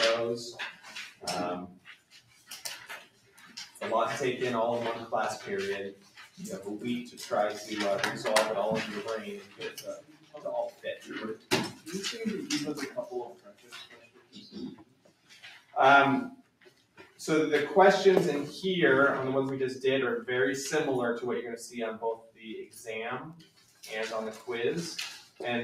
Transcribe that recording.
those. Um, a lot to take in all in one class period. You have a week to try to uh, resolve it all in your brain and get it to, to all fit. Can you give us a couple of practice questions? Um, so the questions in here on the ones we just did are very similar to what you're going to see on both the exam and on the quiz. And,